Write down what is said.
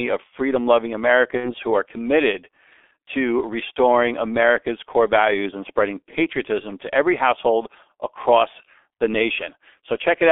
of freedom loving Americans who are committed to restoring America's core values and spreading patriotism to every household across the nation. So check it